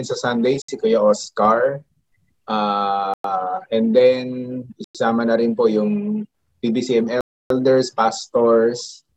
sa Sunday, si Kuya Oscar. Uh, and then, isama na rin po yung PBCM elders, pastors,